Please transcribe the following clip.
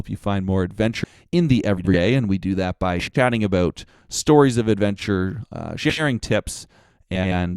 you find more adventure in the everyday, and we do that by chatting about stories of adventure, uh, sharing tips, and